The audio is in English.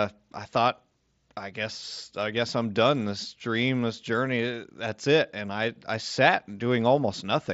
I thought I guess I guess I'm done this dream, this journey. That's it. And I I sat doing almost nothing